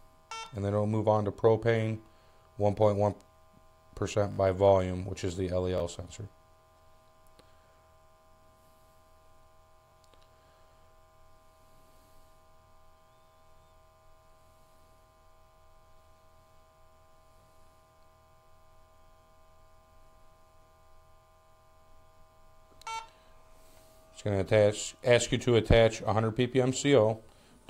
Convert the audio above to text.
And then it will move on to propane 1.1% by volume, which is the LEL sensor. going to attach, ask you to attach 100 ppm CO,